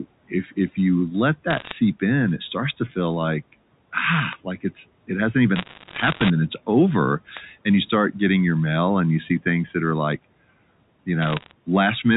if if you let that seep in, it starts to feel like, ah, like it's it hasn't even happened and it's over. And you start getting your mail and you see things that are like, you know, last